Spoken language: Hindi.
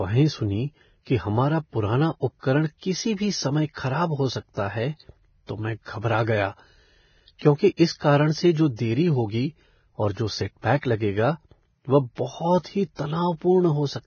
अफवाहें सुनीं कि हमारा पुराना उपकरण किसी भी समय खराब हो सकता है तो मैं घबरा गया, क्योंकि इस कारण से जो देरी होगी और जो सेटबैक लगेगा वह बहुत ही तनावपूर्ण हो सकता